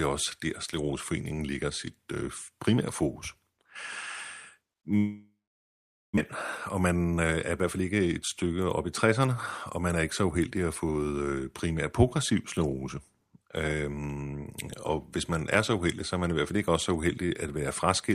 er også der, Sleroseforeningen ligger sit øh, primære fokus. Man mand, og man er i hvert fald ikke et stykke op i 60'erne, og man er ikke så uheldig at have fået primær progressiv slerose. Øhm, og hvis man er så uheldig, så er man i hvert fald ikke også så uheldig at være fraskilt